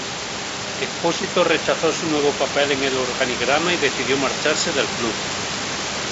Expósito rechazó su nuevo papel en el organigrama y decidió marcharse del club.